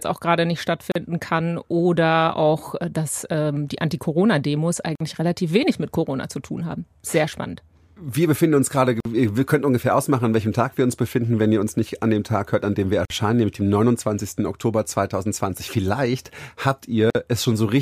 auch gerade nicht stattfinden kann. Oder auch, äh, dass ähm, die Anti-Corona-Demos eigentlich relativ wenig mit Corona zu tun haben. Sehr spannend wir befinden uns gerade, wir könnten ungefähr ausmachen, an welchem Tag wir uns befinden, wenn ihr uns nicht an dem Tag hört, an dem wir erscheinen, nämlich dem 29. Oktober 2020. Vielleicht habt ihr es schon so